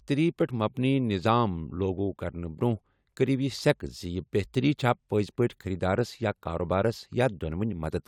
بہتری پیٹھ مبنی نِظام لوگوٗ كرنہٕ برونہہ ، كرِیو یہِ سیكہٕ زِ یہِ بہتری چھا پٕزِ پٲٹھۍ خریدارس یا كاربارس یا دو٘نونی مدتھ